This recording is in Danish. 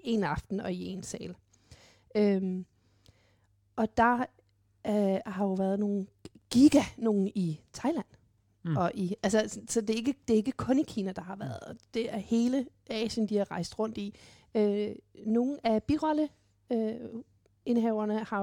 en aften og i en sal. Øhm, og der øh, har jo været nogle giga nogen i Thailand, Mm. Og i, altså, så det er, ikke, det er ikke kun i Kina, der har mm. været. Det er hele Asien, de har rejst rundt i. Øh, nogle af birolle øh, indhaverne har